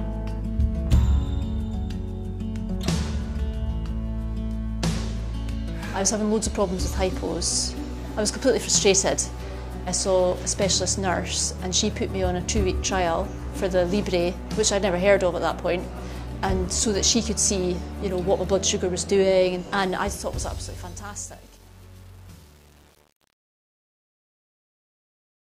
I was having loads of problems with hypos. I was completely frustrated. I saw a specialist nurse and she put me on a two-week trial for the Libre, which I'd never heard of at that point, and so that she could see, you know, what my blood sugar was doing, and I thought it was absolutely fantastic.